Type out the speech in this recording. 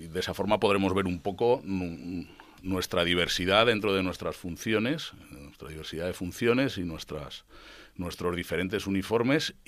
de esa forma podremos ver un poco nuestra diversidad dentro de nuestras funciones, nuestra diversidad de funciones y nuestras nuestros diferentes uniformes